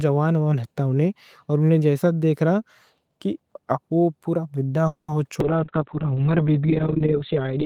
جوان ہوتا انہیں. اور انہیں جیسا دیکھ رہا کہ پورا عمر بیت گئی، اسے آئیڈیا